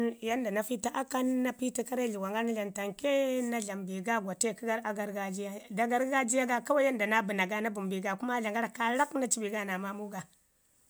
nən, yanda na fiitu akan na piru karre dlugwan ga na dlamu tanke na dlamu biga gwate tə kə gargajiya, da garrgajiya ga kawai yanda naa bəna ga, na bənyi bi ga kumo aa dlamman gaza kaazak naa ci bi ha naa maamu ga.